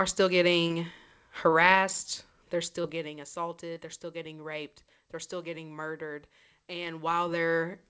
are still getting harassed, they're still getting assaulted, they're still getting raped, they're still getting murdered. And while there